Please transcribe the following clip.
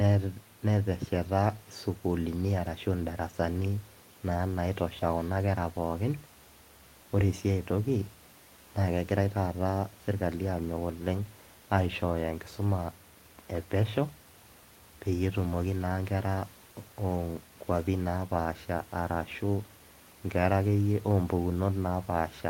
netesheta isukulini ashu indarasani naa naitosha Kuna pookin. Ore sii ai toki, naa kegirai taata sirkali aanyok oleng' aishooyo enkisuma e pesho, peyie etumoki naa inkera o nkwapi napaasha ashu ake iyie inkera o mpukunot napaasha